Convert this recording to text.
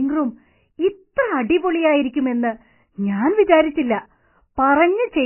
Living room ഇത്ര അടിപൊളിയായിരുക്കും എന്ന് ഞാൻ വിചാരിച്ചില്ല! പറഞ്ഞു